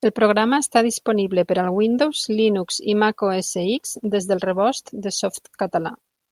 El programa està disponible per al Windows, Linux i Mac OS X des del Rebost de Softcatalà.